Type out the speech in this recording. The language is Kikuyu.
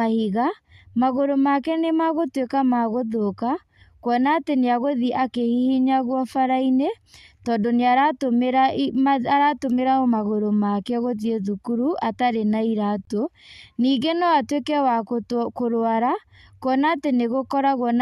nĩyamahiga, magũrũ make nĩmagũtuĩka magũthũka, kuona atĩ nĩagũthiĩ akĩhihinyagwo barainĩ, tondũ nĩaratũmĩra ĩ ma aratũmĩra o magũrũ make gũthiĩ thukuru atarĩ na iratũ, ningĩ no atuĩke wa kũrwara, kuona atĩ nĩgũkoragwo na